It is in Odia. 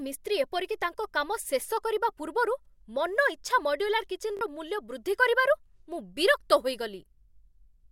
ଏପରିକି ତାଙ୍କ କାମ ଶେଷ କରିବା ପୂର୍ବରୁ, ମନଇଚ୍ଛା ମଡ୍ୟୁଲାର କିଚେନ୍‌ର ମୂଲ୍ୟ ବୃଦ୍ଧି କରିବାରୁ ମୁଁ ବିରକ୍ତ ହୋଇଗଲି।